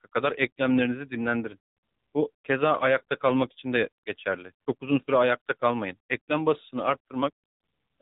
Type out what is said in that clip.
kadar eklemlerinizi dinlendirin. Bu keza ayakta kalmak için de geçerli. Çok uzun süre ayakta kalmayın. Eklem basısını arttırmak,